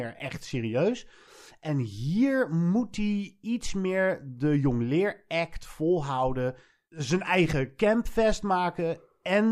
meer echt serieus. En hier moet hij iets meer de jongleer-act volhouden. Zijn eigen campfest maken. En